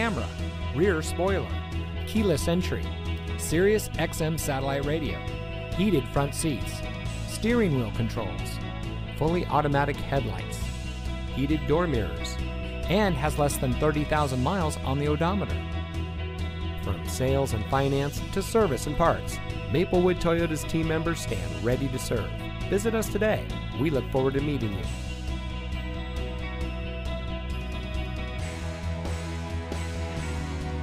camera, rear spoiler, keyless entry, Sirius XM satellite radio, heated front seats, steering wheel controls, fully automatic headlights, heated door mirrors, and has less than 30,000 miles on the odometer. From sales and finance to service and parts, Maplewood Toyota's team members stand ready to serve. Visit us today. We look forward to meeting you.